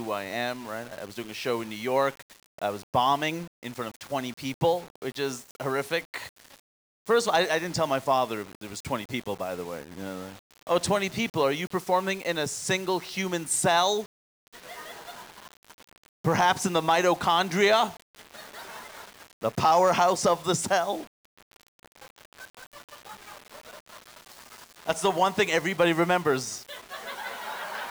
who I am, right? I was doing a show in New York. I was bombing in front of 20 people, which is horrific. First of all, I, I didn't tell my father there was 20 people, by the way. You know, like, oh, 20 people. Are you performing in a single human cell? Perhaps in the mitochondria? The powerhouse of the cell? That's the one thing everybody remembers.